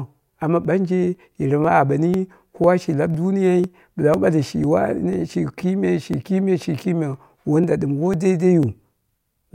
amma bange, yeremu a abeni kowa shi lab duniyai bɨla wu ɓale shi wane shi kime, shi kime wanda dɨm woi daidaiyu.